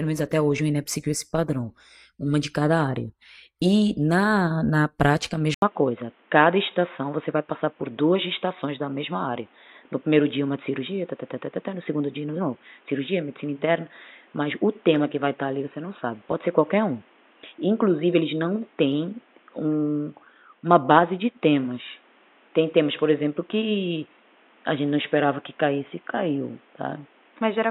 menos até hoje, o INEP seguiu esse padrão, uma de cada área. E na, na prática, a mesma coisa. Cada estação você vai passar por duas estações da mesma área. No primeiro dia, uma de cirurgia, tata, tata, tata, no segundo dia, não, cirurgia, medicina interna, mas o tema que vai estar tá ali você não sabe. Pode ser qualquer um. Inclusive, eles não têm um, uma base de temas. Tem temas, por exemplo, que a gente não esperava que caísse e caiu, tá? Mas